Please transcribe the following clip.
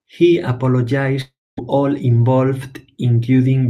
He apologized all involved, including